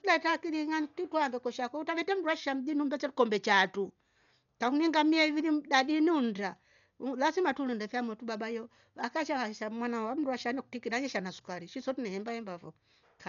trulatre akili ing'ani kutri tuaambe kwasha koo utraveta mnndu asha mjini ummbese kikombe chaaatru kakuininga mia ivili la linu ndra lasma truinde kamotru baba yo akasha mwana aah mndru asha na kutri nalesha na sukari shi so trune hemba hemba fo